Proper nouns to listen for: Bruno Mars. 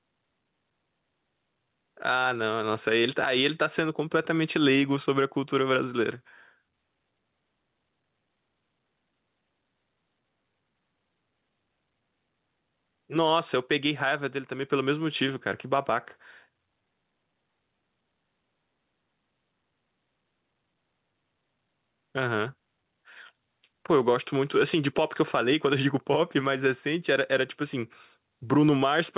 Ah, não, nossa, aí ele, tá- aí ele tá sendo completamente leigo sobre a cultura brasileira. Nossa, eu peguei raiva dele também pelo mesmo motivo, cara, que babaca. Aham. Pô, eu gosto muito, assim, de pop que eu falei, quando eu digo pop, mais recente, era, era tipo assim, Bruno Mars pra